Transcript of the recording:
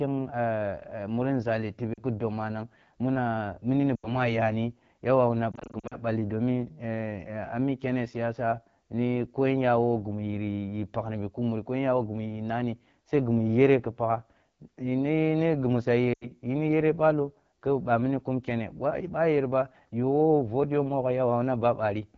pikhem eh muri nzali tebe ki dob manang muna mini ni a yani, ya wawuna ɓal ghi mu ya ɓalli domin a mi kene siyasa, ni ko yen ya wo ghi mu yiri paghni kuh muri, ko yen ya wo ghi mu yiri nani, son ghi mu nyere kin pagha ni ghi, ni ghi musa yeri, ni yere ɓalo, ki ɓah mini kum kene, eh boh yerba yo, wo vote yo mogho ya wawuna bah barih,